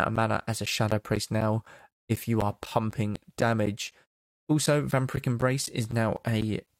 out of mana as a Shadow Priest now if you are pumping damage. Also, Vampiric Embrace is now a